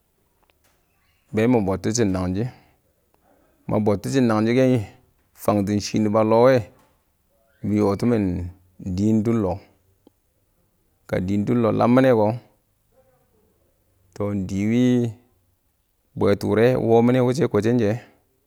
be mɪ bɔttɪ shɪn nangshɪ. Ma bɔttɪ shɪm nangshɪ kɛ ɪng fang tɪn shɪ nɪba lɔ wɛ bɪ yɔtɪmɪn dɪɪn dʊb lɔ, ka dɪɪn dʊb lɔ lammi nɛ kɔ, tɔ ɪng dɪ wɪ bwɛtʊ wʊrɛ wɔ mɪnɛ wʊshɛ kwashɛnshɛ